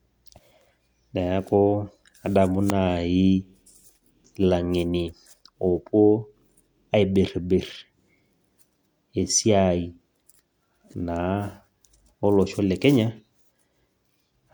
. Neku adamu nai ilangeni opuo aibirbir esiai naa olosho lekenya